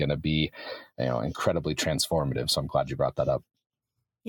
going to be, you know, incredibly transformative. So I'm glad you brought that up.